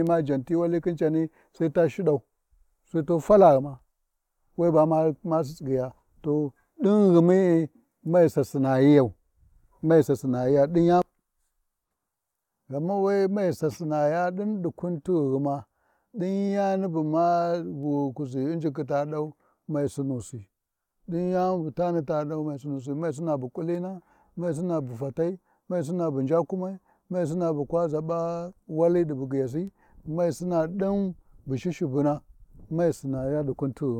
ma janti wali khin cani sai tu shiɗau, sai tu falaghima, weba mu-ma tsigyiya to ɗinghimi? Mai sassinayiyau mai sassinayiya ɗin yani, ghamawa me Sasinayiya ɗinɗi kutighina ɗin yani, ghamawa me sasinayiya ɗinɗi kutighima ɗin yani ma ɗu-wu kuzi injikhi ta ɗau, mai sunusi, ɗin yani bu tanita ɗau mei sunusi, mei sina bu ƙulina mei sina bu fatai, mei sina bu njakumai, mei sina bukwa zaɓa wali di bugyiyasi, mei sina ɗin bu shi-shivuna, mei sinayiya ɗi kutighima,